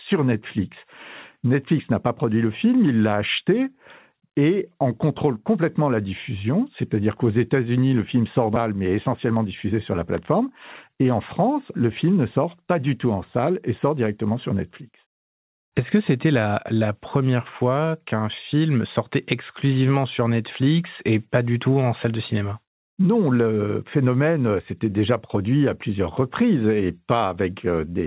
sur Netflix. Netflix n'a pas produit le film, il l'a acheté et en contrôle complètement la diffusion, c'est-à-dire qu'aux États-Unis, le film sort dans salles, mais est essentiellement diffusé sur la plateforme, et en France, le film ne sort pas du tout en salle et sort directement sur Netflix. Est-ce que c'était la, la, première fois qu'un film sortait exclusivement sur Netflix et pas du tout en salle de cinéma non, le phénomène s'était déjà produit à plusieurs reprises et pas avec euh,